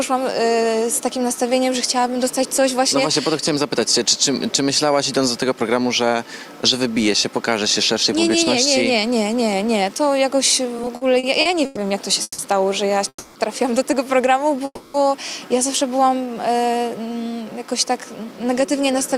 poszłam y, z takim nastawieniem, że chciałabym dostać coś właśnie... No właśnie, po to chciałem zapytać się, czy, czy, czy myślałaś idąc do tego programu, że, że wybije się, pokaże się szerszej nie, publiczności? Nie, nie, nie, nie, nie, nie. To jakoś w ogóle... Ja, ja nie wiem, jak to się stało, że ja trafiłam do tego programu, bo ja zawsze byłam... Y, mm, jakoś tak negatywnie nastawiona.